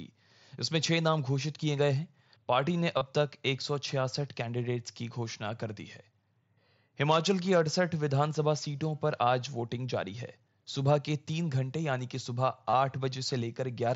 दी इसमें छह नाम घोषित किए गए हैं पार्टी ने अब तक एक कैंडिडेट्स की घोषणा कर दी है हिमाचल की अड़सठ विधानसभा सीटों पर आज वोटिंग जारी है सुबह के तीन घंटे यानी कि सुबह आठ बजे से लेकर ग्यारह